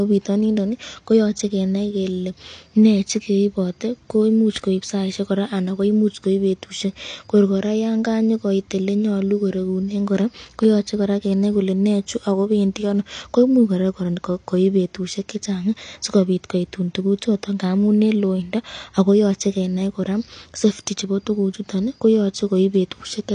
bitonindon koyoche kenai kelee nee chekeibote koimuch koib saishek kora anan koimuch koib betushek, kor kora yoon kakoit elenyolu korekunen kora koyoche kora kenai kelee nechuu ak ko bendii anoo koimuch kora koib betushek chechang sikobiit koitun tukuchoton ng'amun en loindo ak koyoche kora kenai safety chebo tukuchuton koyoche koib betushek